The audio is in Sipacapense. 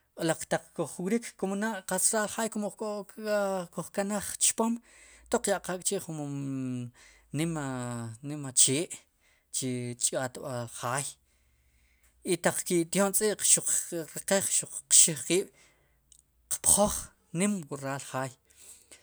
a laq taq kuj wrik kum naad qatz raal jaay kun uj k'ok k'a kuj kanaj chpom ento qya'qaj k'chi' ju mon nima chee che ch'akb'al jaay y taq ke'tyo'n tz'i' ri qe xuq qxij qiib' qpjoj nim wu raal jaay